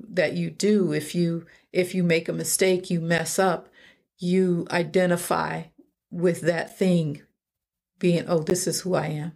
that you do if you if you make a mistake you mess up you identify with that thing being oh this is who i am